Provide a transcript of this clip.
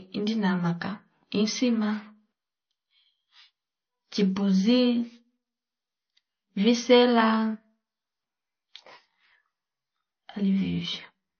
indi namaka insima chipuzi visela ali vivya